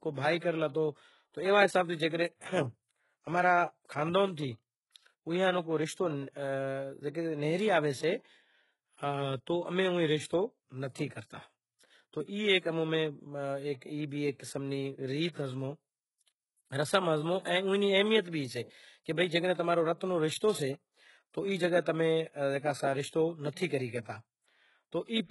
میں جگاڑے